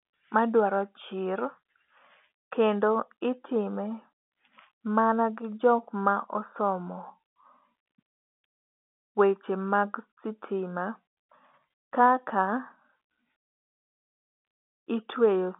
maduaro chir kendo itime mana gi jok ma osomo weche mag sitima kaka itweyo